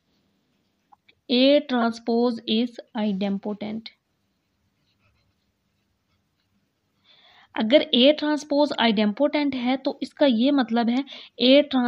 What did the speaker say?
A transpose is idempotent अगर A transpose idempotent है तो इसका ये मतलब है ए